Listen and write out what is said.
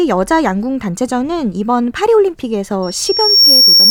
여자 양궁 단체전은 이번 파리 올림픽에서 10연패에